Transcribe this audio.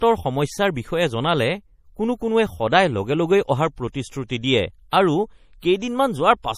সমস্যাৰ বিষয়ে জনালে কোনো কোনোৱে সদায় লগে লগেই অহাৰ প্ৰতিশ্ৰুতি দিয়ে আৰু কেইদিনমান যোৱাৰ